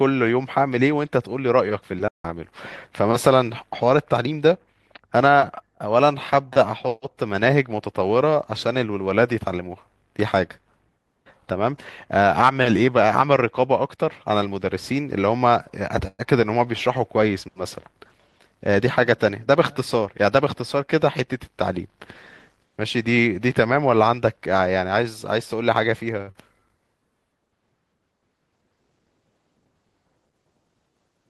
كل يوم هعمل ايه وانت تقول لي رايك في اللي هعمله فمثلا حوار التعليم ده انا اولا هبدا احط مناهج متطوره عشان ال- الولاد يتعلموها دي حاجه تمام آه، اعمل ايه بقى اعمل رقابه اكتر على المدرسين اللي هم اتاكد ان هم بيشرحوا كويس مثلا آه، دي حاجه تانية ده باختصار يعني ده باختصار كده حته التعليم ماشي دي دي تمام ولا عندك آه، يعني عايز عايز تقول لي حاجه فيها